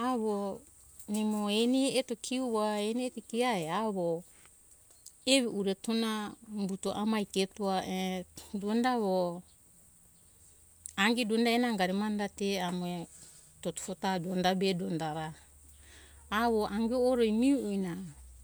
avo nimo eni eto kio a eni eto kia avo evi uretona umbuto amai to a e donda avo ange donda enga ari mane ra te amo tofo ta donda be donda ra avo ange ore miho ue na